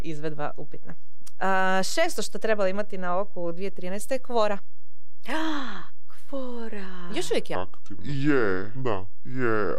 izvedba upitna. šesto što trebalo imati na oku u 2013. je kvora. potpora. Još uvijek je aktivna. Je, da. je,